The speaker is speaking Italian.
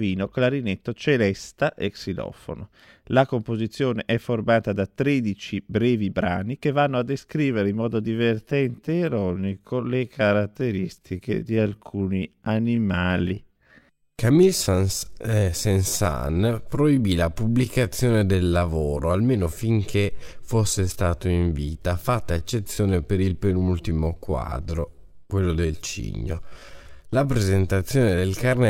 clarinetto, celesta e xilofono. La composizione è formata da 13 brevi brani che vanno a descrivere in modo divertente e ironico le caratteristiche di alcuni animali. Camille eh, Saint-Saëns proibì la pubblicazione del lavoro, almeno finché fosse stato in vita, fatta eccezione per il penultimo quadro, quello del cigno. La presentazione del